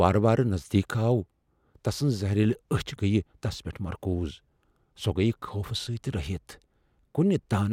وارٕ وارٕ نزدیک آو ، تسنزِ زہریلہٕ أچھ گیہ تس پیٹھ مركوٗز ، سۄ گیہ خوفہٕ سٕتۍ رہِتھ ، کُنہ تانس